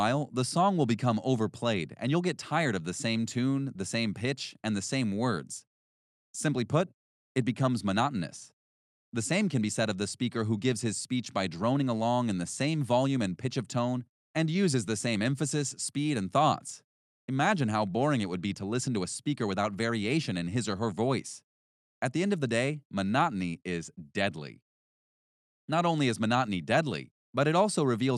while, the song will become overplayed, and you'll get tired of the same tune, the same pitch, and the same words. Simply put, it becomes monotonous. The same can be said of the speaker who gives his speech by droning along in the same volume and pitch of tone and uses the same emphasis, speed, and thoughts. Imagine how boring it would be to listen to a speaker without variation in his or her voice. At the end of the day, monotony is deadly. Not only is monotony deadly, but it also reveals